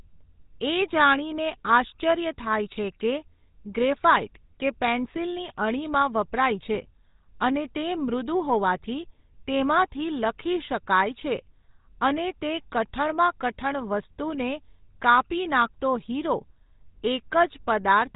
એ જાણીને આશ્ચર્ય થાય છે કે, ગ્રેફાઇટ કે પેન્સિલની અણીમાં વપરાય છે, અને તે મૃદુ હોવાથી તેમાંથી લખી શકાય છે, તે અને કઠણમાં કઠણ વસ્તુને કાપી નાખતો હિરો, એક જ પદાર્થ